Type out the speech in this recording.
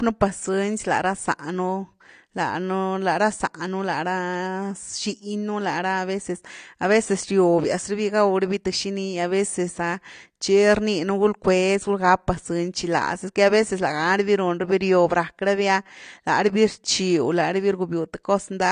pacënci la ra zanú, lanu- la ra zánu la ra xiny nu, la ra, a veces, a veces riovias ra bi gau ra bit th xini, a veces’a tchi rninu gulcues gul gap pacëncy, chiláz, esqeu a veces lágha ra bi run rabi, riob rack rabiá lárabi rchiw, lárabi rgubiu th cos